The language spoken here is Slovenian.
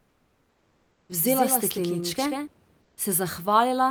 vzela stekleničke, se zahvalila